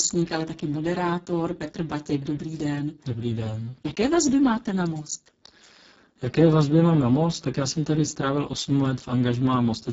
básník, ale taky moderátor Petr Batěk. Dobrý den. Dobrý den. Jaké vazby máte na most? Jaké vazby mám na most? Tak já jsem tady strávil 8 let v angažmá Mosteckého